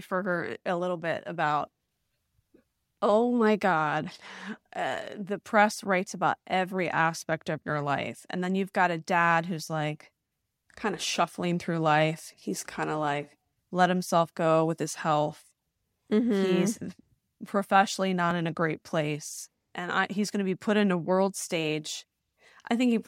for her a little bit about Oh my God. Uh, the press writes about every aspect of your life. And then you've got a dad who's like kind of shuffling through life. He's kind of like let himself go with his health. Mm-hmm. He's professionally not in a great place. And I, he's going to be put in a world stage I think